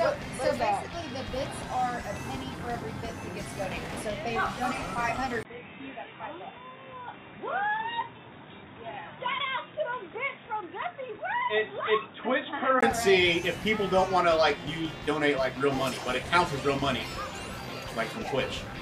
what, so basically, that? the bits are a penny for every bit that gets donated. So if they donate 500 bits to you, that's five bucks. What? Yeah. Shut up! some bits from Dusty Rhodes. It's what? it's Twitch currency if people don't want to like you donate like real money, but it counts as real money, like from Twitch.